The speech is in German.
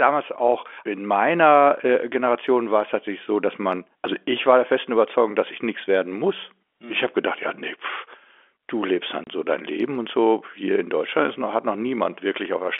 damals auch in meiner äh, Generation war es tatsächlich so, dass man, also ich war der festen Überzeugung, dass ich nichts werden muss. Mhm. Ich habe gedacht, ja, nee, pff, du lebst dann so dein Leben und so. Hier in Deutschland ist noch, hat noch niemand wirklich auf der